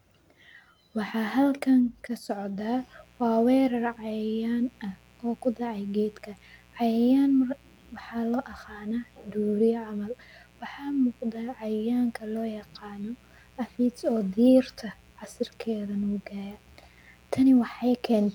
Waxaa halkan socda waa weerar cayayan ah oo kudacey geedka cayayaan waxaa loo aqana duuriya camal waxa muqda cayayanka looyaqana afidosdirta casiirkedha nuugaya, tani waxey kenta